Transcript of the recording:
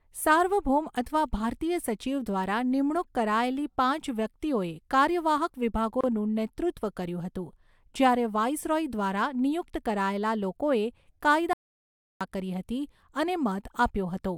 સાર્વભૌમ અથવા ભારતીય સચિવ દ્વારા નિમણૂક કરાયેલી પાંચ વ્યક્તિઓએ કાર્યવાહક વિભાગોનું નેતૃત્વ કર્યું હતું, જ્યારે વાઈસરોય દ્વારા નિયુક્ત કરાયેલા લોકોએ કાયદા કરી હતી અને મત આપ્યો હતો.